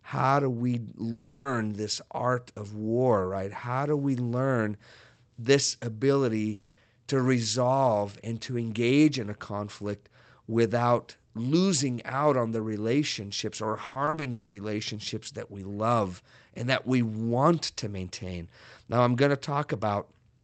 how do we learn this art of war, right? How do we learn this ability to resolve and to engage in a conflict without losing out on the relationships or harming relationships that we love and that we want to maintain. Now, I'm going to talk about